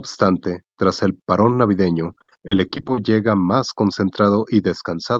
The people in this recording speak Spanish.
obstante, tras el parón navideño el equipo llega más concentrado y descansado